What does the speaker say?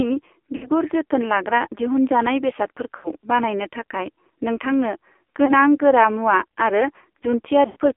बिगुर जोथोन लाग्रा दिहुनजानाय बेसादफोरखौ बानायनो थाखाय नोंथांनो गोनां गोरामुवा आरो जुनथियारिफोरखौ